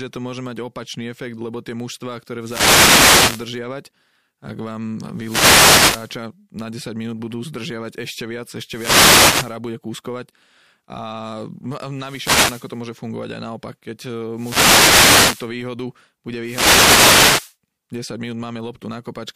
že to môže mať opačný efekt, lebo tie mužstva, ktoré v zápasoch zvyknú zdržiavať, ak vám vylúčia takto hráča, na 10 minút budú zdržiavať ešte viac, ešte viac sa tá hra bude kúskovať a navyše rovnako to môže fungovať aj naopak. Keď e, mužstvo, ktoré bude mať túto výhodu, bude vyhrávať, tak 10 minút máme loptu na kopačkách